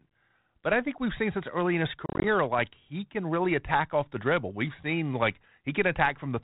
But I think we've seen since early in his career, like he can really attack off the dribble. We've seen like he can attack from the